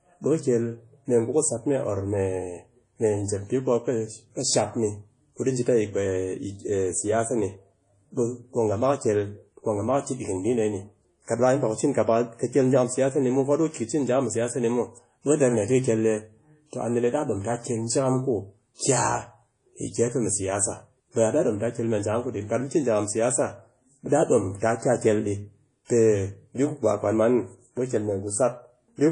Ɗi kɨ kel mee ngu kɨ sat mee or mee jep bii kuy mop ki shap ni, ku di ji ta yi siyasa ni, be kwa ngha kɨ ke ɓe kwa ngha ma ki kel, ɓe kwa ngha ma kɨ ki dikin bii deh ni, kat ba ngha kɨ cin, kat ba kɨ kel jakam siyasa. ni, di ki kɨ cin jakam siyasa ni muw, ɓe ka der a ne tɨ kɨ kel ɗi ye? A ni le daaɗom ta kel jakam ku ki a gefe mɨ siyasa. ba daa dom taa kel mee jakam ku dik, kat mu ki jakam siyasa be daa dom ti a kia kel ɗi. Pe bii ku ba kwan a man muw ɓe ka kel mee ngu sat, bii